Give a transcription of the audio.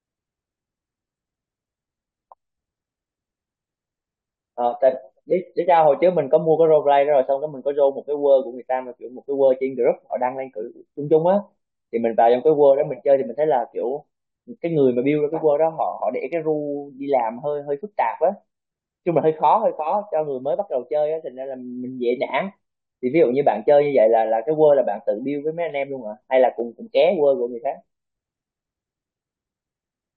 ờ tại để, để sao hồi trước mình có mua cái role play đó rồi xong đó mình có vô một cái world của người ta mà kiểu một cái world trên group họ đăng lên cử chung chung á thì mình vào trong cái world đó mình chơi thì mình thấy là kiểu cái người mà build ra cái world đó họ họ để cái rule đi làm hơi hơi phức tạp á chung là hơi khó hơi khó cho người mới bắt đầu chơi á thành ra là mình dễ nản thì ví dụ như bạn chơi như vậy là là cái word là bạn tự build với mấy anh em luôn hả hay là cùng cùng ké word của người khác